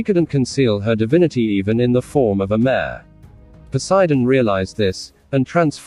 couldn't conceal her divinity even in the form of a mare. Poseidon realized this, and transformed